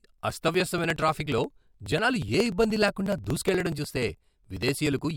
అస్తవ్యస్తమైన ట్రాఫిక్లో జనాలు ఏ ఇబ్బంది లేకుండా దూసుకెళ్లడం చూస్తే విదేశీయులకు